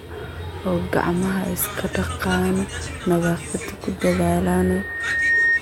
oo gacmaha iska daqayan nadhafaada kudadhalan